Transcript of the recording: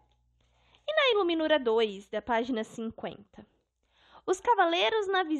E na Iluminura 2, da página 50. Os cavaleiros na